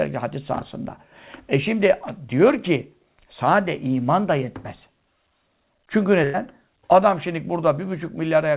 hadis sahasında. E şimdi diyor ki sade iman da yetmez. Çünkü neden? Adam şimdi burada bir buçuk milyara